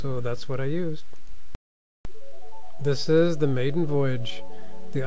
so that's what I used. This is the maiden voyage. The